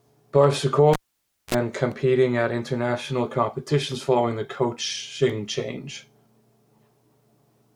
Barsukova began competing at international competitions following the coaching change.